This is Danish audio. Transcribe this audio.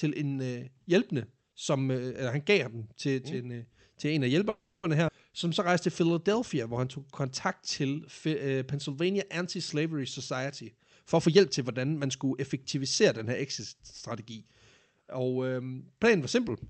til en øh, hjælpende, som, øh, eller han gav dem til, mm. til, en, øh, til en af hjælperne her, som så rejste til Philadelphia, hvor han tog kontakt til øh, Pennsylvania Anti-Slavery Society, for at få hjælp til, hvordan man skulle effektivisere den her exit-strategi. Og øh, planen var simpel.